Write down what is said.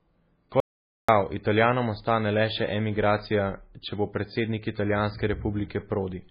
Kot dejal, Italijanom ostane le še emigracija, če bo predsednik italijanske republike Prodi.